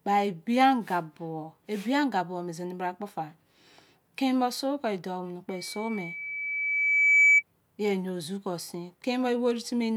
ba ebi anga bọ. Ebi anga bo mẹ zini bra kpọ fa kini bọ su kọn e dọu mini kpọ sụ mi ye eno zu kọn sin ki bọ eweri timi e